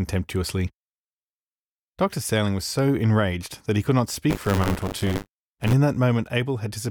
contemptuously. Dr. Stalling was so enraged that he could not speak for a moment or two, and in that moment Abel had